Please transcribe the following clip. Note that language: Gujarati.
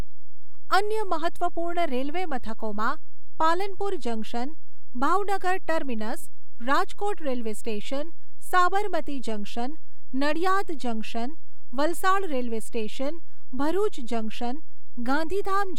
અન્ય મહત્ત્વપૂર્ણ રેલવે મથકોમાં Palanpur junction, Bhavnagar terminus, Rajkot railway station, Sabarmati junction, Nadiad junction, Valsad railway station, Bharuch junction, Gandhidham